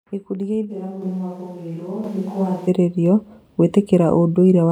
Gĩkundi gĩa gĩithĩramu nĩmagũmĩirwo nĩ kũhatĩrĩirio gwĩtĩkĩra ũndũire